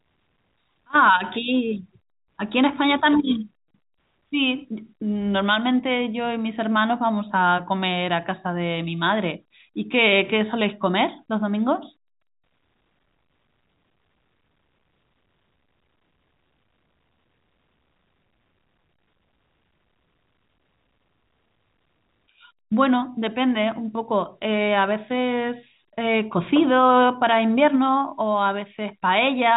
Ah, aquí, aquí en España también. Sí, normalmente yo y mis hermanos vamos a comer a casa de mi madre. ¿Y qué, qué soléis comer los domingos? Bueno, depende un poco. Eh, a veces eh, cocido para invierno o a veces paella,